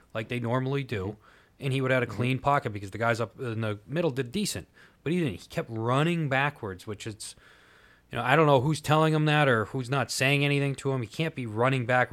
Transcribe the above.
like they normally do, and he would have had a mm-hmm. clean pocket because the guys up in the middle did decent. But he didn't. He kept running backwards, which it's, you know, I don't know who's telling him that or who's not saying anything to him. He can't be running backwards.